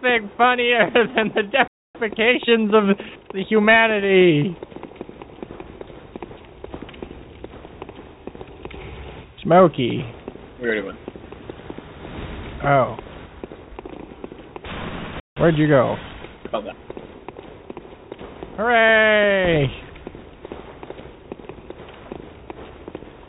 funnier than the defecations of the humanity. Smoky. We already went. Oh. Where'd you go? about that. Hooray!